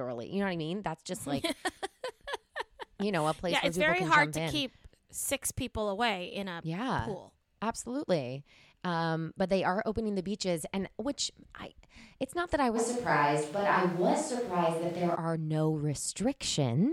literally. You know what I mean? That's just like. you know, a place. Yeah, it's very hard to in. keep six people away in a yeah, pool. Absolutely. Um, but they are opening the beaches and which I it's not that I was surprised, but I was surprised that there are no restrictions.